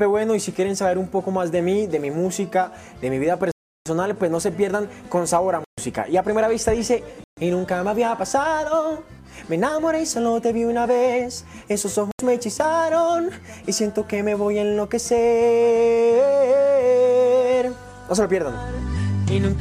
Bueno y si quieren saber un poco más de mí, de mi música, de mi vida personal, pues no se pierdan con sabor a música. Y a primera vista dice, y nunca me había pasado, me enamoré y solo te vi una vez, esos ojos me hechizaron y siento que me voy a enloquecer. No se lo pierdan. Y nunca